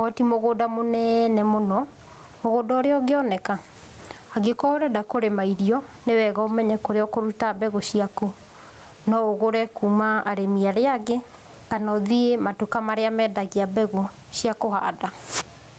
ti mũgũnda mũnene mũno, mũgũnda ũrĩa ũngĩoneka. Angĩkorwo ũrenda kũrĩma irio, nĩ wega ũmenye kũrĩa ũkũruta mbegũ ciaku, no ũgũre kuma arĩmi arĩa angĩ kana ũthiĩ matuka marĩa mendagia mbegũ, cia kũhanda.